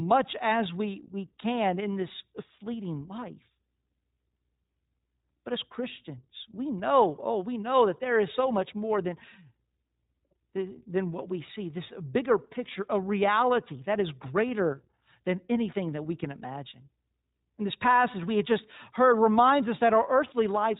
much as we, we can in this fleeting life. But as Christians, we know, oh, we know that there is so much more than, than what we see. This bigger picture, a reality that is greater than anything that we can imagine in this passage we had just heard reminds us that our earthly lives